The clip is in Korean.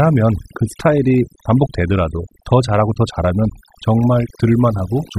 잘하면 그 스타일이 반복되더라도 더 잘하고 더 잘하면 정말 들을만하고